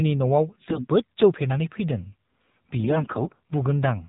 दिनै न'आव जोबोद जौ फेनानै फैदों। बियो आंखौ बुगोनदां।